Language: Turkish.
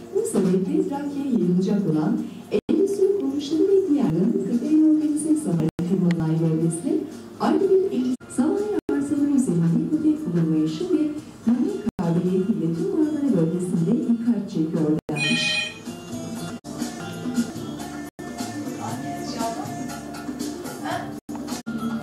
bu sebeple Trakya'ya yayılacak olan endüstri kuruluşları ve diğer firmaların kıtayı organize sanayi bölgesine ayrı bir il sanayi arsaları üzerinde ipotek kullanmayışı ve mali kabiliyetiyle tüm oranları bölgesinde dikkat çekiyor denmiş.